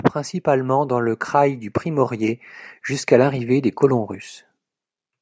principalement dans le Kraï du Primorié, jusqu'à l'arrivée des colons russes.